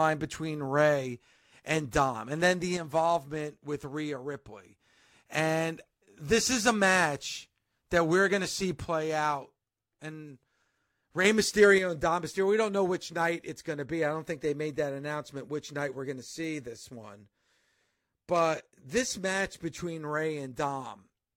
between Rey and Dom, and then the involvement with Rhea Ripley. And this is a match that we're going to see play out. And Rey Mysterio and Dom Mysterio, we don't know which night it's going to be. I don't think they made that announcement which night we're going to see this one. But this match between Rey and Dom,